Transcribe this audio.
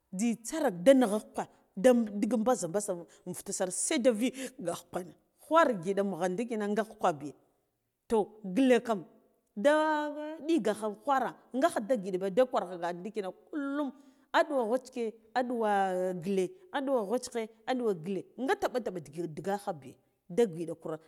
jzitsa rar nagha khugwe da nɗigig ɓagha basa in fitasar seda vigagh khugwa ghwara ngiɗa mugha ndikina nga khugwa bi toh ngile kam da nɗigakha ghwara ngagha da giɗbi da gwarkagiundi ki na kullum aɗuwa gwadtike aɓuwa ngile aɓuwo gwadike aɗuwo ngile nga taɓa taɓa ndiga kha biyo da giɗa kare